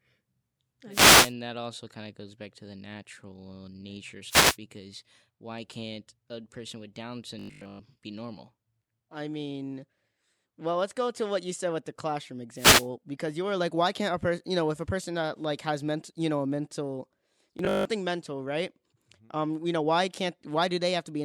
then that also kind of goes back to the natural uh, nature stuff because why can't a person with Down syndrome be normal? I mean, well, let's go to what you said with the classroom example because you were like, why can't a person, you know, if a person that like has mental, you know, a mental, you know, something mental, right? Mm-hmm. Um, you know, why can't why do they have to be in